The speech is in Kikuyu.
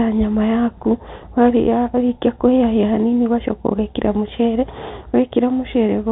nyama yaku, yarĩkia kũhĩa hĩa hanini ũgacoka ũgekĩra mũcere, wekĩra mũcere